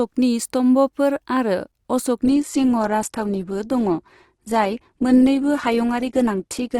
अश'कनि स्तम्भ'फोर आरो अश'कनि सिंह' राजथावनिबो दङ, जाय मोन्नैबो हायुङारि गोनांथि